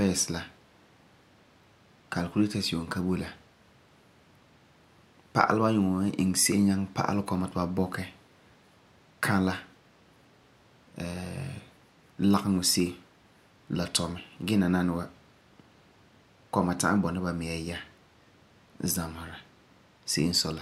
Kala suŋsuŋa. lageŋɔ se'em la tui mɛ gee nananawa kɔma ta'am bɔna ba miŋa yɛa gee zamesera, se'em sɔi la